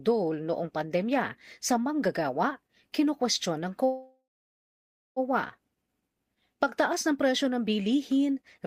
dole noong pandemya sa manggagawa, kinukwestiyon ng COA. Pagtaas ng presyo ng bilihin,